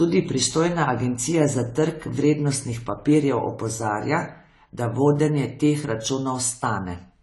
Tudi pristojna Agencija za trg vrednostnih papirjev opozarja, da vodenje teh računov stane.